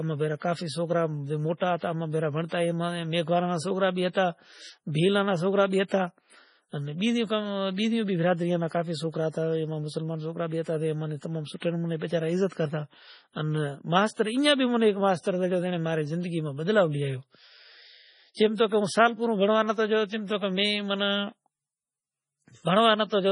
امے مارا بھیگا کوفی سوکرا جیم موٹا ھتا امے بھیگا بھنڑتا ایما میگھواڑن نا سوکرا بی ھتا، بھیل نا سوکرا بی ھتا انے بیجی قوم بیجیوں برادری نا بھی سوکرا ھتا ایما مسلمان سوکرا بھی ھتا تے منے تمم سوٹھیارے بیچارا عزت کرتا ان ماسترے اینیاں بی مونے اک ماسترے جے مارا زندگی ما بدلاؤ لئی آیوں۔ چیم تو کے موں سال پورو بھنڑوا نتھو جیو چیم تو کے میں منا بھنڑوا نتھو جیو